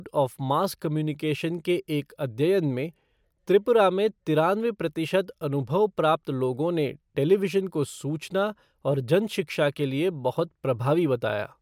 Of mass communication के एक अध्ययन में, त्रिपुरा में तिरानवे प्रतिशत अनुभाव प्राप्त लोगों ने टेलीविज़न को सूचना और जन शिक्षा के लिए बहुत प्रभावी बताया।